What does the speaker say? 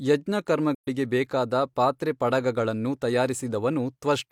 ಯಜ್ಞಕರ್ಮಗಳಿಗೆ ಬೇಕಾದ ಪಾತ್ರೆ ಪಡಗಗಳನ್ನು ತಯಾರಿಸಿದವನು ತ್ವಷ್ಟೃ.